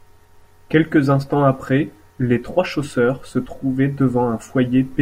Quelques instants après, les trois chasseurs se trouvaient devant un foyer